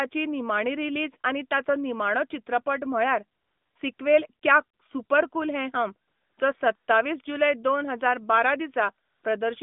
निमाणी रिलीज आनी ताचो निमाणो चित्रपट म्हळ्यार sequel Kya super cool Hain Hum, जो सत्तावीस जुलय दोन हजार बारा दिसा प्रदर्शीत